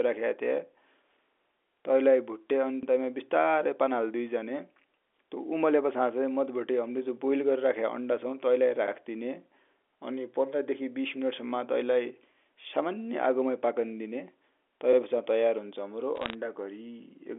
बटि राख्या थ्या तै लाइ भुट्ट्या, अनि तैमाइ बिस्तारै पानि हाल्दुइ झान्या ।यतो उमल्यापाछा चाहि हामिले जो बोइल गर्बटी राख्या अन्डा छ तैलाइ रख्दिने पन्ध्र देखि बीश मिनट सम्म्म तैलाइ सामान्य आगो माइ पकन्दिने, तै पछाडि तयार हुन्छ हमरो अन्डा करि।